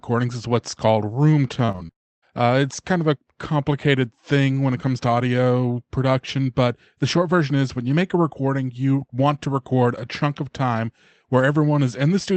recordings is what's called room tone. Uh, it's kind of a complicated thing when it comes to audio production, but the short version is when you make a recording, you want to record a chunk of time where everyone is in the